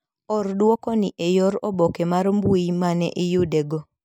Or duoko ni e yor oboke mar mbui mane iyude go.